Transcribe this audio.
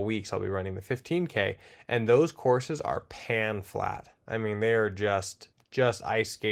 weeks, I'll be running the 15K. And those courses are pan flat. I mean, they are just just ice skating